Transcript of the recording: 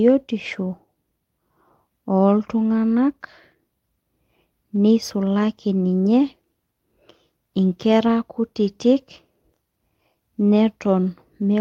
biotisho oltung'anak nisulaki ninye nkera kutitik neton